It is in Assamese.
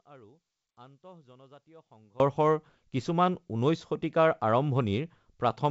সংঘৰ্ষৰ কিছুমান ১৯ শতিকাৰ আৰম্ভণিৰ প্ৰাথমিক